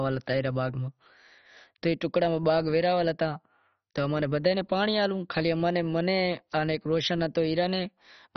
باغ تو ئے باغ ٹکڑاں ماں ورہاول ہتا تو ماں نی بدہا پانڑی ہالوں ایک روسن ہتو